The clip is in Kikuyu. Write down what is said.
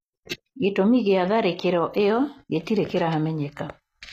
Gĩtũmi kĩa tharĩkĩro ĩo gĩtirĩ kĩramenyeka.